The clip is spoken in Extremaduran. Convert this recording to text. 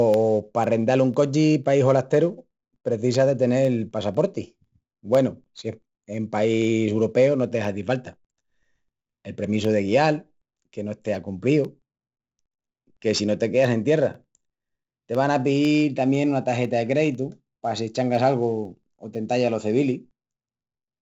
Pos pa arrendal un cochi paí holasteru precisas de tenel passaporti. Güenu, si es en país uropeu no te hazi falta. El premisu de guial, que no estea cumpríu, que si no te queas en tierra. Te van a piíl tamién una tageta de créditu, pa si eschangas algu o t'entallan los cevilis,